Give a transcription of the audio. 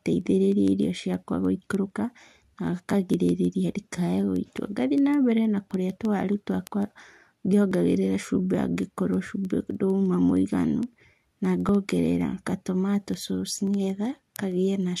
nĩkarateithĩrĩria irio ciakwa gũikũrũka na gakarigĩrĩria ndikae gũitwo. Ngathiĩ na mbere na kũrĩa tũwaru twakwa ngĩongagĩrĩra cumbĩ angĩkorwo cumbĩ nduma mũiganu na ngongerera ka tomato sauce nĩgetha kagĩe na